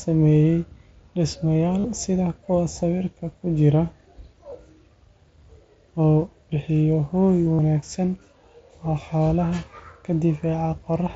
sameeyay dhismayaal sida kuwa sawirka ku jira, oo bixiya hooy wanaagsan oo xoolaha ka difaaca qorraxda